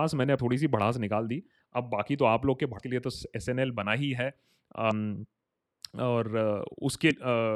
मैंने थोड़ी सी भड़ास निकाल दी अब बाकी तो आप लोग के के लिए तो एस बना ही है आम, और उसके